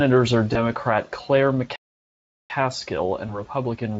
Senators are Democrat Claire McCaskill and Republican